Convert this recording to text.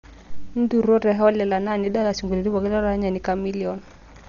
intururo teholela naa nidala isingolioitin pooki lolaranyani chameleon